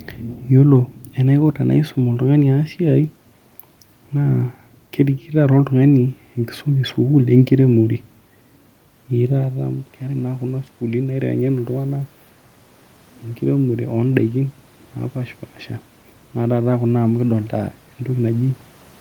Iyiolo eninko tenaisum oltung'ani ena siai naa kerik taa oltung'ani sukul enkisuma enkiremore neeku ninye nena sukulini naitengen iltung'ana enkiremore oo daikin napasha pasha enaa kuna amu kidolita entoki naji